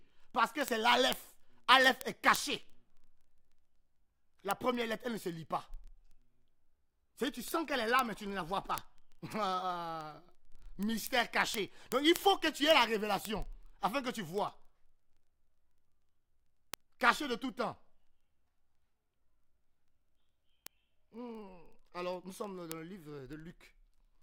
Parce que c'est l'Aleph. Aleph est caché. La première lettre, elle ne se lit pas. tu sens qu'elle est là, mais tu ne la vois pas. Mystère caché. Donc, il faut que tu aies la révélation afin que tu vois. Caché de tout temps. Hmm. Alors, nous sommes dans le livre de Luc.